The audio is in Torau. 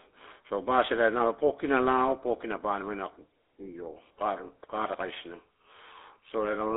So, basi nalo four kina lao four kina banima ena kara kaisina, so aga